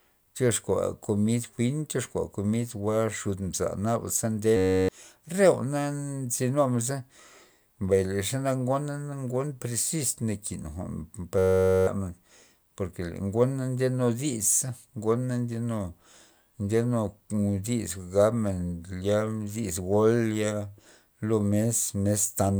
Tyoxkua komid jwi'n tyoxkua komind jwa' xud mza naba ndena, re jwa'na nzynumen za, mbay le xenak ngona na ngon prezis nakin jwa'n par zelyamen por le ngona ndenu dis za ngona ndyanu- ndyanu dis gaj men lya re dis gol lya lo mes- mes tan